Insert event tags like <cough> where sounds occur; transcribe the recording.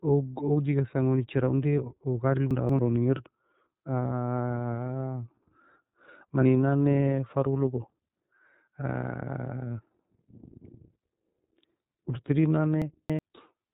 oag oagikesen gon echiran onday ogad elgon daro engir <hesitation> manie nan nae فرو logo <hesitation> orteri nan nae